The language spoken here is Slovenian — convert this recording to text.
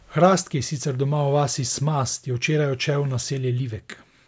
Hrast, ki je sicer doma v vasi Smast, je včeraj odšel v naselje Livek.